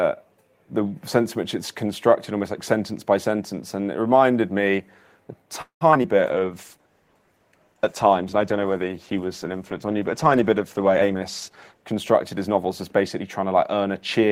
the sense in which it's constructed almost like sentence by sentence. And it reminded me a tiny bit of, at times, and I don't know whether he was an influence on you, but a tiny bit of the way Amis constructed his novels as basically trying to like earn a cheer